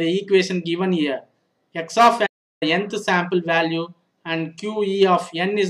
the equation given here. X of n nth sample value and QE of n is